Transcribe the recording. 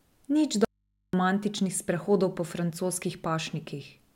Nič romantičnih sprehodov po francoskih pašnikih.